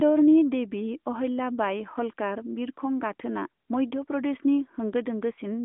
इन्दौरनि देवी अहल्याबाई ह'ल्कार बिरखं गाथोना मध्य प्रदेशनि होंगो दोंगोसिन